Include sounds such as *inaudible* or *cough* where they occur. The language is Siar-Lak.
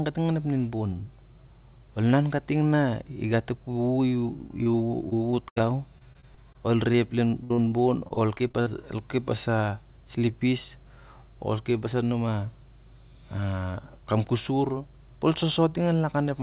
kating onep nen bun, ol kating na igat ep wuwu na i wuwut gau, ol re ep lon bun, ol kepas a selfis, ol kepas ancana *hesitation* kam kasut, soso ting lakan ep